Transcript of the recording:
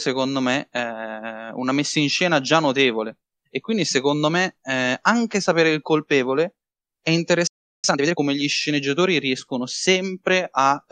secondo me, eh, una messa in scena già notevole. E quindi, secondo me, eh, anche sapere il colpevole è interessante vedere come gli sceneggiatori riescono sempre a